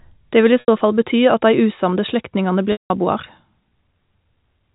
Det vil i så fall bety at dei usamde slektningane naboar.